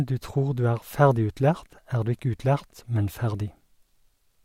du tror du er ferdigutlært er du ikke utlært, men ferdig.